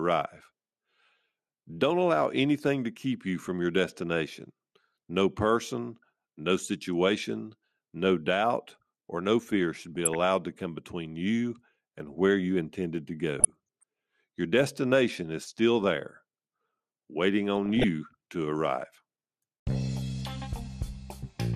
arrive. Don't allow anything to keep you from your destination. No person, no situation, no doubt, or no fear should be allowed to come between you and where you intended to go. Your destination is still there, waiting on you to arrive.